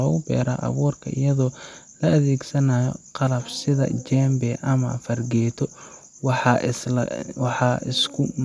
loogu beeraa abuurka iyadoo la adeegsanayo qalab sida jembe ama fargeeto. Waxaa la isku